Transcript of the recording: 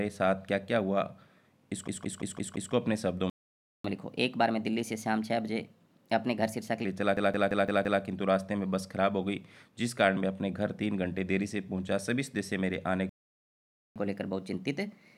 साथ क्या क्या हुआ इसको अपने शब्दों में लिखो एक बार मैं दिल्ली से शाम छः बजे अपने घर सिरसा के लिए चला किंतु रास्ते में बस खराब हो गई जिस कारण मैं अपने घर तीन घंटे देरी से पहुंचा सभी सदस्य मेरे आने को लेकर बहुत चिंतित थे लेखक को